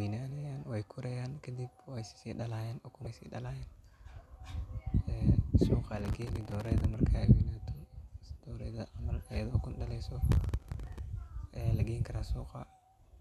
inaaneeyaan way koreyaan. Kadib way sii dhalaan ukuma sii dhalaan. Eh, suuqa ya lageeni doorayd markay way nato. Doorayda camal ayidho ukun dhaleyso, eh, lageen karaa suuqa